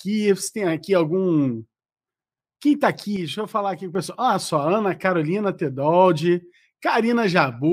aqui. Se tem aqui algum. Quem está aqui? Deixa eu falar aqui com o pessoal. Ah, só Ana Carolina Tedoldi, Karina Jabur.